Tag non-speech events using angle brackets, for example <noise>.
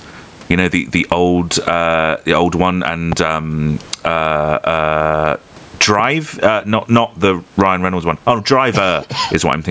you know the the old uh, the old one, and um, uh, uh Drive, uh, not not the Ryan Reynolds one. Oh, Driver <laughs> is what I'm